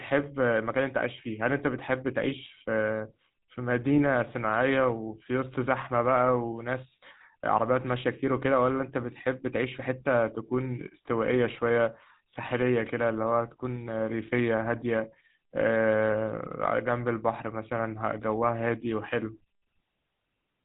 بتحب المكان اللي انت عايش فيه هل انت بتحب تعيش في في مدينة صناعية وفي وسط زحمة بقى وناس عربيات ماشية كتير وكده ولا انت بتحب تعيش في حتة تكون استوائية شوية ساحلية كده اللي هو تكون ريفية هادية آه، على جنب البحر مثلا ه- جوها هادي وحلو